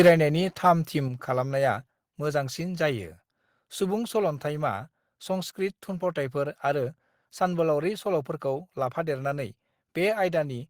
जिरायनायनि थाम-थिम खालामनाया मोजांसिन जायो; सुबुं सलन्थायमा, संस्कृत थुनफावथायफोर आरो सानबोलाउरि सल'फोरखौ लाफादेरनानै बे आइदानि